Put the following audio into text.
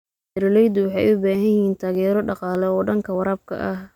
Beeraleydu waxay u baahan yihiin taageero dhaqaale oo dhanka waraabka ah.